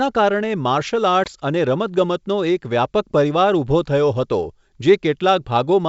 કારણે martial arts અને રમતગમતનો એક વ્યાપક પરિવાર ઊભો થયો હતો, જે કેટલાક ભાગોમાં